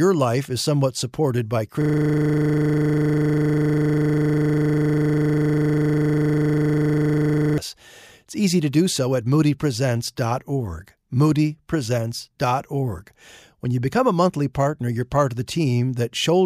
your life is somewhat supported by Christian us? It's easy to do so at moodypresents.org. moodypresents.org when you become a monthly partner, you're part of the team that